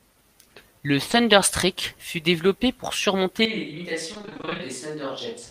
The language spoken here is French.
Le Thunderstreak fut développé pour surmonter les limitations de vol des Thunderjet.